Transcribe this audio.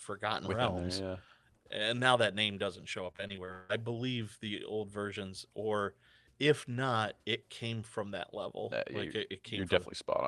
Forgotten Within Realms. There, yeah. And now that name doesn't show up anywhere, but I believe the old versions or if not, it came from that level. Uh, like you, it, it came You're from... definitely spot